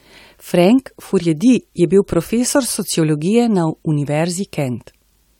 Frank Furedi je bil profesor sociologije na Univerzi Kent.